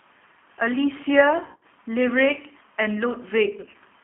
Alesia Lyric and Ludwig